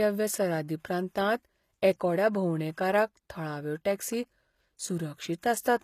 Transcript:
वायव्य सरादी प्रांतांत एकोड्या भोंवडेकारांक थळाव्यो टॅक्सी सुरक्षीत आसतात